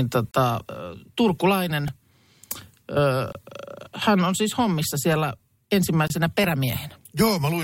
tota, turkulainen. Ö, hän on siis hommissa siellä ensimmäisenä perämiehenä. Joo, mä